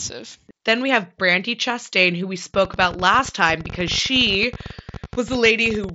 impressive. Then we have Brandi Chastain, who we spoke about last time because she was the lady who